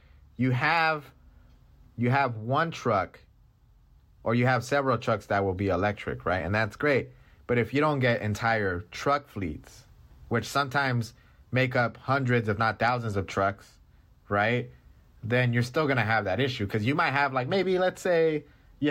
you have you have one truck or you have several trucks that will be electric right and that's great but if you don't get entire truck fleets which sometimes make up hundreds, if not thousands, of trucks, right? Then you're still gonna have that issue because you might have like maybe let's say you